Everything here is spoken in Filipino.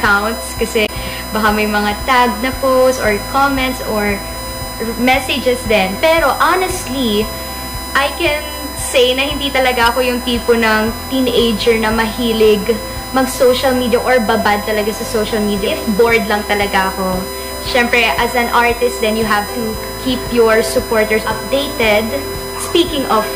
accounts kasi baka may mga tag na posts or comments or messages then Pero honestly, I can say na hindi talaga ako yung tipo ng teenager na mahilig mag-social media or babad talaga sa social media. If bored lang talaga ako, syempre, as an artist, then you have to keep your supporters updated. Speaking of